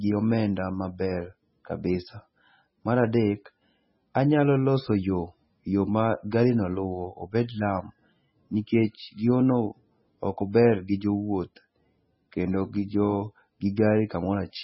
gi omenda maber kabisa. Mar adek, anyalo loso yo, yo ma gari no luwo, obed lam. Nikech yo no okber gi jowuoth kendo gi gari kamoro